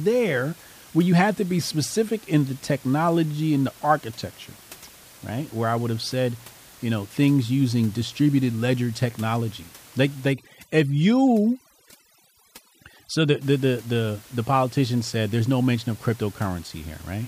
there where you have to be specific in the technology and the architecture, right? Where I would have said, you know, things using distributed ledger technology. Like like if you so the the the the, the politician said there's no mention of cryptocurrency here, right?